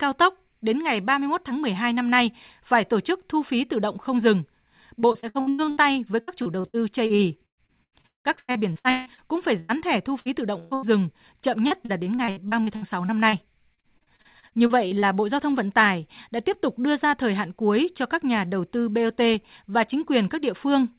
cao tốc đến ngày 31 tháng 12 năm nay phải tổ chức thu phí tự động không dừng. Bộ sẽ không nương tay với các chủ đầu tư chây ì. Các xe biển xanh cũng phải dán thẻ thu phí tự động không dừng, chậm nhất là đến ngày 30 tháng 6 năm nay. Như vậy là Bộ Giao thông Vận tải đã tiếp tục đưa ra thời hạn cuối cho các nhà đầu tư BOT và chính quyền các địa phương